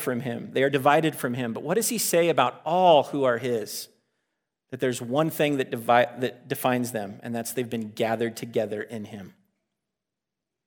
from him, they are divided from him. But what does he say about all who are his? That there's one thing that, devi- that defines them, and that's they've been gathered together in him.